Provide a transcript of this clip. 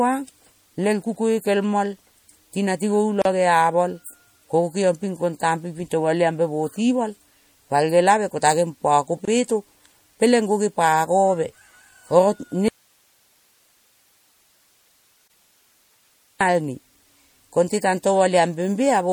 kuang lel kukoi kel mol tina tigo ulone amol kongo keong ping kontampe ping tomoliambe go timol palgelave ko tange pako pito peleng go ge pagove oro nete rinal ne. Konte tang tomoliambe be-a,